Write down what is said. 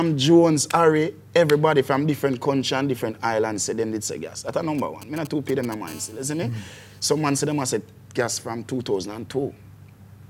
Jones, Harry, everybody from different country and different islands said them did say yes. That's a number one. Me not two people in my mind still, isn't it? Mm-hmm. Someone said them I said gas from 2002.